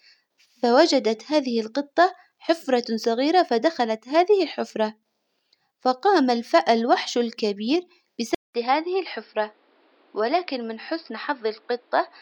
فوجدت هذه القطة حفرة صغيرة فدخلت هذه الحفرة، فقام الفأ- الوحش الكبير بسد هذه الحفرة، ولكن من حسن حظ القطة